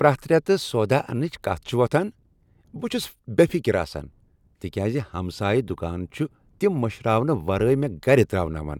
پرٛیتھ ریتہٕ سوداہ انٛنٕچ کتھ چھ وۄتھان، بہٕ چھس بےٚ فکر آسان تکیاز ہمسایہٕ دکان چھ تم مٔشراونہٕ ورٲے مےٚ گرِ ترٛاوناوان۔